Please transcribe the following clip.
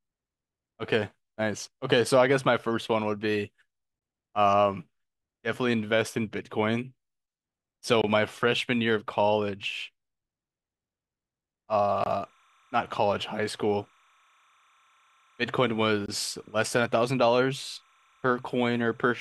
Okay. Nice. Okay. So I guess my first one would be, um, definitely invest in Bitcoin. So my freshman year of college, uh, not college, high school, Bitcoin was less than a thousand dollars per coin or per